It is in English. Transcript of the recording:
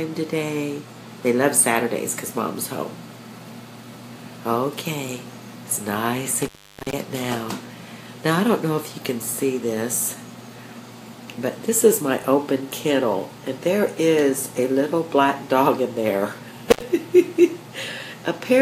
today. They love Saturdays because mom's home. Okay, it's nice now. Now I don't know if you can see this, but this is my open kennel, and there is a little black dog in there.